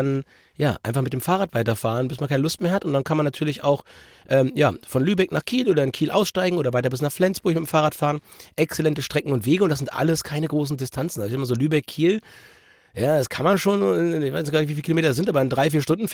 dann ja einfach mit dem Fahrrad weiterfahren, bis man keine Lust mehr hat. Und dann kann man natürlich auch ähm, ja, von Lübeck nach Kiel oder in Kiel aussteigen oder weiter bis nach Flensburg mit dem Fahrrad fahren. Exzellente Strecken und Wege und das sind alles keine großen Distanzen. Also ich immer so Lübeck, Kiel ja, das kann man schon, äh, ich weiß gar nicht, wie viele Kilometer es sind, aber in drei, vier Stunden